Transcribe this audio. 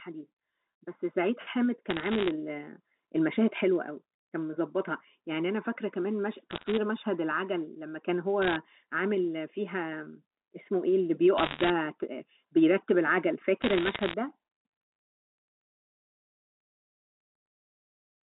الحديث بس سعيد حامد كان عامل ال- المشاهد حلوه قوي كان مظبطها يعني انا فاكره كمان مش... تصوير مشهد العجل لما كان هو عامل فيها اسمه ايه اللي بيقف ده ت- بيرتب العجل فاكر المشهد ده